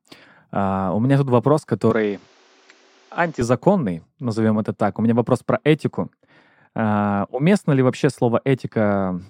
А, у меня тут вопрос, который антизаконный, назовем это так. У меня вопрос про этику. А, уместно ли вообще слово этика